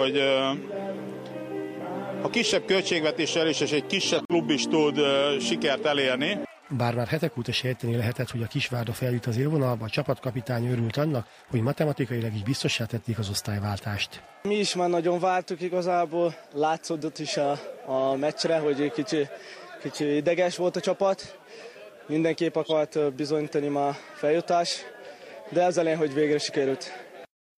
hogy a kisebb költségvetéssel is és egy kisebb klub is tud sikert elérni. Bár már hetek óta sejteni lehetett, hogy a Kisvárda feljut az élvonalba, a csapatkapitány örült annak, hogy matematikailag is biztossá tették az osztályváltást. Mi is már nagyon vártuk igazából, látszódott is a, a meccsre, hogy kicsi, kicsi ideges volt a csapat, mindenképp akart bizonyítani ma feljutás, de az elén, hogy végre sikerült.